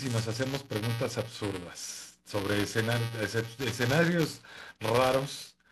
si nos hacemos preguntas absurdas sobre escenar- esce- escenarios raros